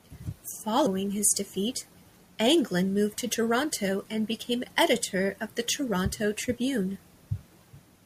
Following his defeat, Anglin moved to Toronto and became editor of the "Toronto Tribune".